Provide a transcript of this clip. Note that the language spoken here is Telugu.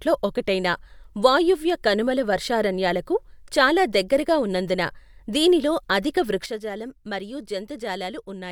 ఒకటైన వాయువ్య కనుమల వర్షారణ్యాలకు చాలా దగ్గరగా ఉన్నందున దీనిలో అధిక వృక్షజాలం మరియు జంతుజాలాలు ఉన్నాయి.